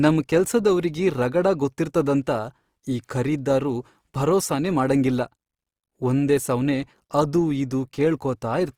ನಮ್ ಕೆಲ್ಸದವ್ರಿಗಿ ರಗಡ ಗೊತ್ತಿರ್ತದಂತ ಈ ಖರೀದ್ದಾರ್ರು ಭರೋಸಾನೇ ಮಾಡಂಗಿಲ್ಲ, ಒಂದೇ ಸವ್ನೇ ಅದೂ ಇದೂ ಕೇಳ್ಕೋತ